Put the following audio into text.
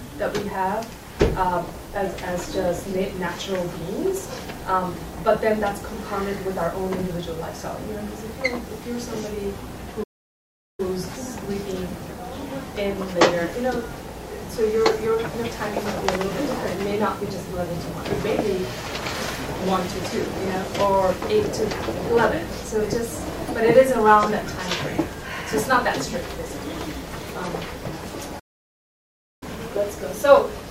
that we have um, as, as just natural beings, um, but then that's compounded with our own individual lifestyle. You know, because if you're, if you're somebody who's sleeping in later, you know, so your, your, your timing might be a little bit different. It may not be just 11 to 1. It may be 1 to 2, you know, or 8 to 11. So just, but it is around that time frame. So it's not that strict, um, let's go. So